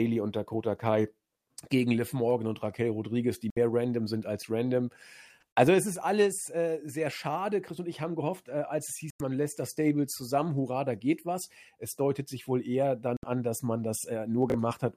und Dakota Kai gegen Liv Morgan und Raquel Rodriguez, die mehr random sind als random. Also es ist alles äh, sehr schade. Chris und ich haben gehofft, äh, als es hieß, man lässt das Stable zusammen, hurra, da geht was. Es deutet sich wohl eher dann an, dass man das äh, nur gemacht hat,